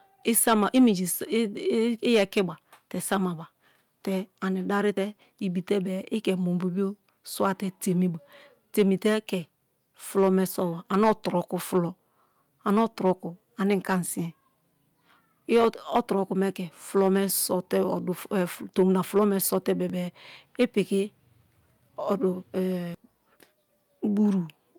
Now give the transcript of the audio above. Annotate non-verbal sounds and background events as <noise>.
isama <hesitation> i ekiba te sama ba te ani deri te ibite-e i ke mu mubu bio swate temi ba temi te ke flo me soba ane itroku flo. ane otroku ane ike anisin-e i otroku me ke flo me sote bebe-e i piki <hesitation> buru